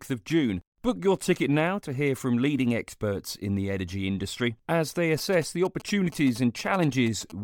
of June. Book your ticket now to hear from leading experts in the energy industry as they assess the opportunities and challenges